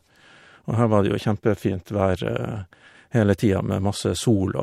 Og her var det jo kjempefint vær hele tida, med masse sol